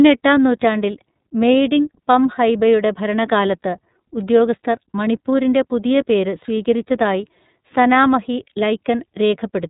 പതിനെട്ടാം നൂറ്റാണ്ടിൽ മെയ്ഡിംഗു പംഹൈബയുടെ ഭരണകാലത്ത് ഉദ്യോഗസ്ഥർ മണിപ്പൂരിന്റെ പുതിയ പേര് സ്വീകരിച്ചതായി സനാമഹി ലൈകൻ രേഖപ്പെടുത്തി.